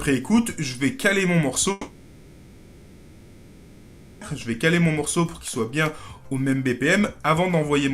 pré-écoute, je vais caler mon morceau, je vais caler mon morceau pour qu'il soit bien au même BPM avant d'envoyer